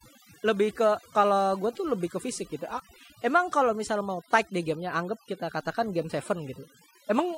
lebih ke kalau gue tuh lebih ke fisik gitu. Ah, emang kalau misal mau tight di gamenya anggap kita katakan game seven gitu. Emang